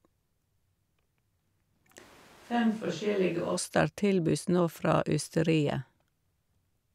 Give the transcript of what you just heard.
Fem forskjellige oster tilbys nå fra ysteriet.